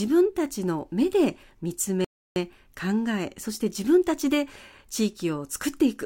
分たちの目で見つめ考えそして自分たちで地域を作っていく